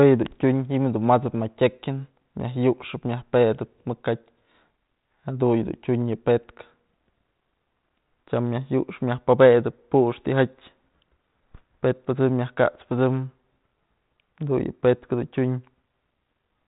yëdun tyun ji'im jedun mat'sëp ma tyekën myaj yuxëp myaj pedëp jadun yëdun tyun yë pëtkë tyam myaj yuxëp myaj pabetëp pux tijatyë pet pësëmëp myaj kaspësëmëpjadun yë petkë dun tyun.